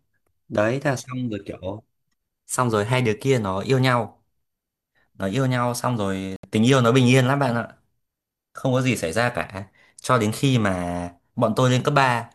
đấy thế là xong rồi kiểu xong rồi hai đứa kia nó yêu nhau nó yêu nhau xong rồi tình yêu nó bình yên lắm bạn ạ không có gì xảy ra cả cho đến khi mà bọn tôi lên cấp ba